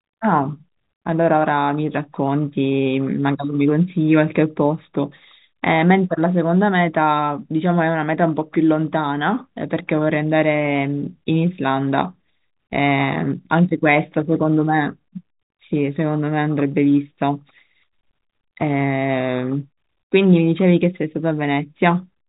ah, allora ora mi racconti, magari mi consigli qualche posto. Eh, mentre la seconda meta, diciamo, è una meta un po' più lontana, eh, perché vorrei andare mm, in Islanda. Eh, anche questa, secondo me, sì, secondo me andrebbe vista. Eh, quindi mi dicevi che sei stata a Venezia.